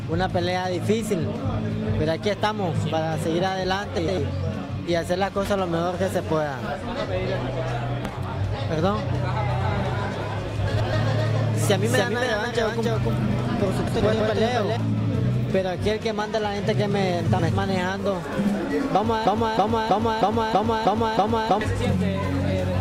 una pelea difícil, pero aquí estamos para seguir adelante y, y hacer las cosas lo mejor que se pueda. Perdón. Si a mí me dan la revancha, yo por supuesto yo peleo, pero aquí el que manda la gente que me, está manejando. Vamos a ¿Qué se siente eh,